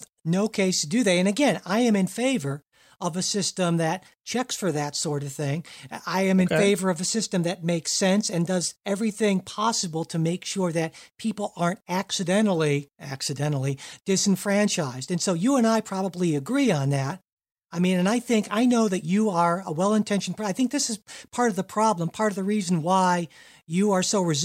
no case do they. And again, I am in favor of a system that checks for that sort of thing. I am in favor of a system that makes sense and does everything possible to make sure that people aren't accidentally accidentally disenfranchised. And so you and I probably agree on that. I mean, and I think I know that you are a well-intentioned I think this is part of the problem, part of the reason why you are so